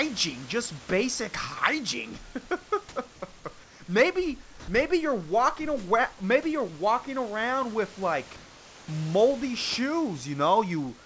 hygiene, just basic hygiene. maybe maybe you're walking away, maybe you're walking around with like moldy shoes, you know? You